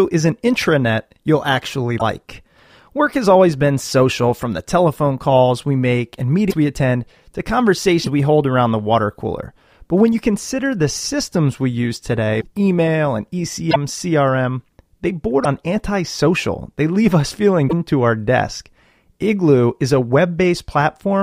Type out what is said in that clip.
is an intranet you'll actually like. Work has always been social from the telephone calls we make and meetings we attend to conversations we hold around the water cooler. But when you consider the systems we use today email and ECM, CRM, they border on antisocial. They leave us feeling chained to our desk. Igloo is a web based platform